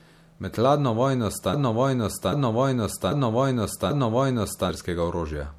Med hladno vojno sta jedrskega orožja.